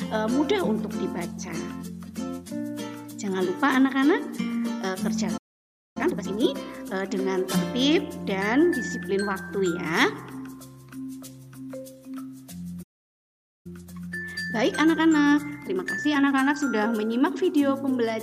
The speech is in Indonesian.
e, mudah untuk dibaca. Jangan lupa anak-anak kerjakan tugas ini Eh, dengan tertib dan disiplin waktu ya. Baik anak-anak, terima kasih anak-anak sudah menyimak video